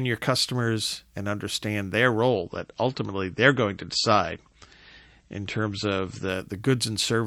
your customers and understand their role that ultimately they're going to decide in terms of the, the goods and services